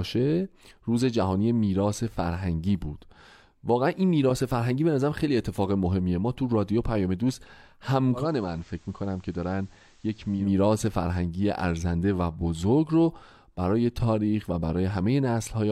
باشه روز جهانی میراث فرهنگی بود واقعا این میراث فرهنگی به نظرم خیلی اتفاق مهمیه ما تو رادیو پیام دوست همکاران من فکر میکنم که دارن یک میراث فرهنگی ارزنده و بزرگ رو برای تاریخ و برای همه نسل های